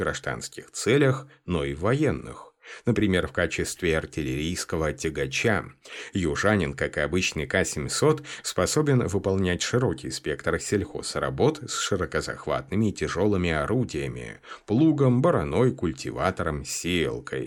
гражданских целях, но и в военных. Например, в качестве артиллерийского тягача. Южанин, как и обычный К-700, способен выполнять широкий спектр сельхозработ с широкозахватными и тяжелыми орудиями – плугом, бараной, культиватором, сеялкой.